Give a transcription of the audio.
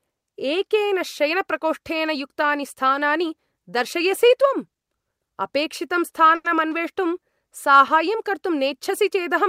एकेन शयनप्रकोष्ठेन युक्तानि स्थानानि दर्शयसि त्वम्? अपेक्षितं स्थानम् अन्वेष्टुं साहाय्यं कर्तुं नेच्छसि चेदहं